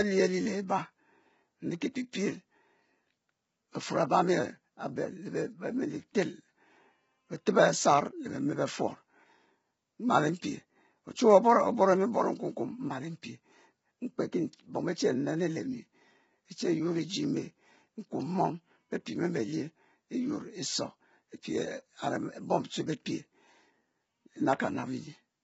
lie ali le-eba, nri ki-pipie beffuor abami abe le be-meh litel beteb bessar le-be-mw beffuor, nmal mpie, ochuchue obore mi-boro nkuom nkuom, nmal mpie, mkpe ki bom be-che tenenu le-mi, eche yuor eji emeh nkuor mom, be-pie mi belie, iyuor iso, ipie a're bom tue be-pie nnab kannab nyi